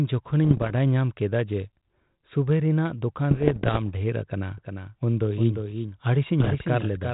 ᱡᱚᱠᱷᱚᱱᱤᱧ ᱵᱟᱰᱟᱭ ᱧᱟᱢ ᱠᱮᱫᱟ ᱡᱮ ᱥᱩᱵᱷᱮᱨᱤᱱᱟᱜ ᱫᱳᱠᱟᱱ ᱨᱮ ᱫᱟᱢ ᱰᱷᱮᱨ ᱟᱠᱟᱱᱟ, ᱩᱱᱫᱚ ᱤᱧ ᱟᱹᱲᱤᱥᱤᱧ ᱟᱴᱠᱟᱨ ᱞᱮᱫᱟ ᱾